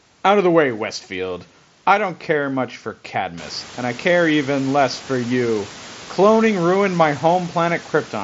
Out of the way, Westfield. I don't care much for Cadmus, and I care even less for you. Cloning ruined my home planet Krypton.